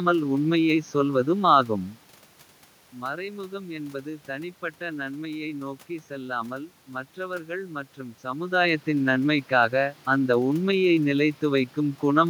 உண்மையை சொல்வதும் ஆகும். மறைமுகம் என்பது தனிப்பட்ட நன்மையை நோக்கி செல்லாமல். மற்றவர்கள் மற்றும் சமுதாயத்தின் நன்மைக்காக. அந்த உண்மையை நிலைத்துவைக்கும் குணமாக